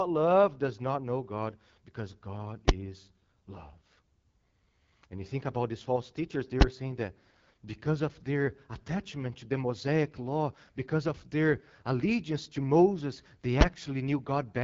love does not know God, because God is love. And you think about these false teachers, they were saying that because of their attachment to the Mosaic law, because of their allegiance to Moses, they actually knew God